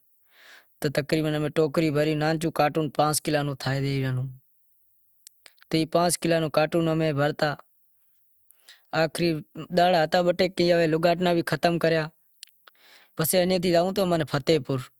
ناں بھ تو کارٹون پانس کلاں رو تھائے پانس کلاں رو کارٹون امیں بھرتا، پسے اینے تھے زائوں امیں فتحپور